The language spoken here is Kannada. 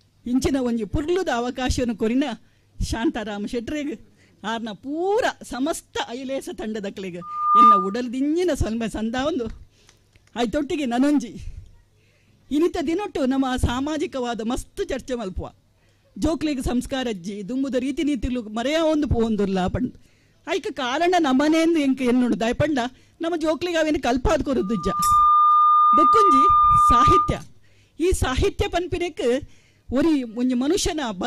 ಇಂಚಿನ ಒಂಜಿ ಪುರ್ಲುದ ಅವಕಾಶವನ್ನು ಕೊರಿನ ಶಾಂತಾರಾಮ ಶೆಟ್ರಿಗೆ ಆರ್ನ ಪೂರ ಸಮಸ್ತ ಐಲೇಸ ತಂಡದಕ್ಳಿಗೆ ಎನ್ನ ಉಡಲ್ದಿಂಜಿನ ಸ್ವಲ್ಪ ಸಂದ ಒಂದು ಆಯ್ತೊಟ್ಟಿಗೆ ನನೊಂಜಿ ಇನಿತ ದಿನೊಟ್ಟು ನಮ್ಮ ಸಾಮಾಜಿಕವಾದ ಮಸ್ತ್ ಚರ್ಚೆ ಮಲ್ಪುವ ಜೋಕ್ಲಿಗೆ ಸಂಸ್ಕಾರ ಅಜ್ಜಿ ದುಂಬುದ ರೀತಿ ನೀತಿಲು ಮರೆಯ ಒಂದು ಪೋಂದುಲ್ಲ ಪಂಡ್ ಆಯ್ಕೆ ಕಾರಣ ಎಂದು ಎಂಕ ಎನ್ನು ಪಂಡ ನಮ್ಮ ಜೋಕ್ಲಿಗೆ ಅವೇನು ಕಲ್ಪಾದ್ ಕೊರುದುಜ್ಜ ಬೊಕ್ಕುಂಜಿ ಸಾಹಿತ್ಯ ಈ ಸಾಹಿತ್ಯ ಪನ್ಪಿನಕ್ಕೆ ಒರಿ ಒಂದು ಮನುಷ್ಯನ